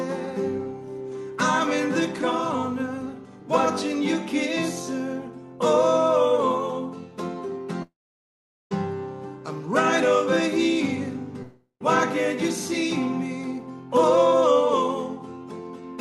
I'm in the corner watching you kiss her. Oh, I'm right over here. Why can't you see me? Oh.